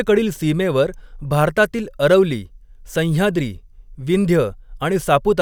सीमेवर भारतातील अरवली, सह्याद्री, विंध्य आणि सापुतारा